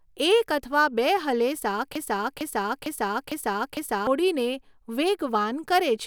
એક અથવા બે હલેસાં હોડીને વેગવાન કરે